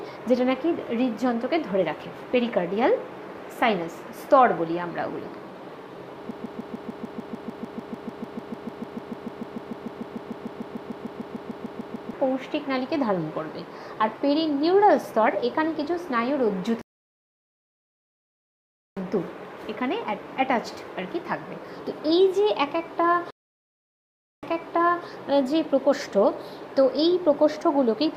যেটা নাকি হৃদযন্ত্রকে ধরে রাখে পেরিকার্ডিয়াল সাইনাস স্তর বলি আমরা ওগুলোকে পৌষ্টিক নালীকে ধারণ করবে আর পেরিনিউরাল স্তর এখানে কিছু রজ্জু স্নায়ুতন্তু এখানে অ্যাটাচড আর কি থাকবে তো এই যে এক একটা যে প্রকোষ্ঠ তো এই প্রকোষ্ঠগুলোকে